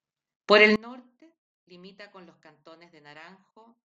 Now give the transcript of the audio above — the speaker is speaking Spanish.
Por el norte, limita con los cantones de Naranjo,